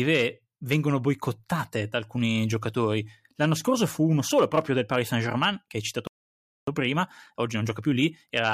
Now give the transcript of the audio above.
iniziative vengono boicottate da alcuni giocatori. L'anno scorso fu uno solo proprio del Paris Saint-Germain, che hai citato prima, oggi non gioca più lì, era